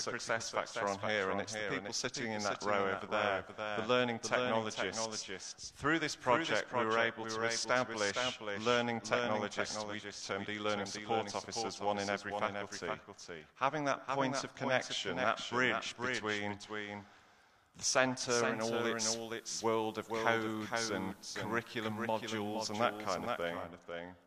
a critical success factor on here, and it's the people sitting in that row over there, the learning technologists. Through this project, we were able to establish learning technologists, we've termed e-learning support officers, one in every faculty. Having that point of connection, that bridge between the centre and all its world of codes and curriculum modules and that kind of thing,